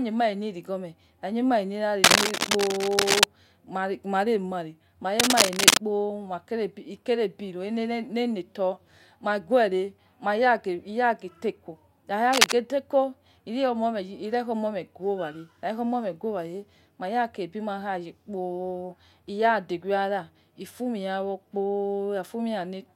lira rele kpo mari mare lekpo ikere abi ro adeke yo le kheto, maghene iyaghe du eko ikha yaghe du eko, lrekho omo ghu oware, ikhare kha omo meghi oware raaya kere an makhe ye kpo mare degwe ara fue hue wo kpo ikhafue owa